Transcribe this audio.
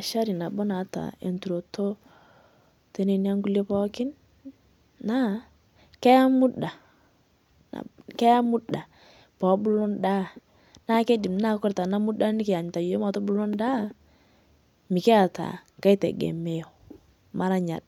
paashari naboo naata enturoto tenenia nkulee pookin naa keeyaa mudaa, keiyaa mudaa poo obuluu ndaa. Naa keidiim naa kore tana mudaaa nikiyanyitaaa yook mootubuluu ndaa mikietaa nkaai tegemeo mara enia